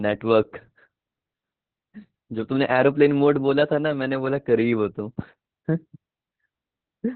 network जब तुमने aeroplane mode बोला था ना मैंने बोला करीब हो तुम